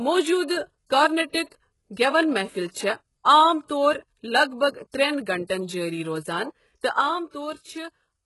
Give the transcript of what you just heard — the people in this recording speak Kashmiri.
موٗجوٗدٕ کارنیٚٹِک گیٮ۪وَن محفِل چھےٚ عام طور لگ بگ ترٛیٚن گٲنٛٹن جٲری روزان، تہٕ عام طور چھِ